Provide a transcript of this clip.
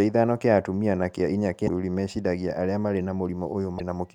ithano kĩa atumia na kĩa inya kĩa athuri meciragia arĩa marĩ na mũrimũ ũyũ na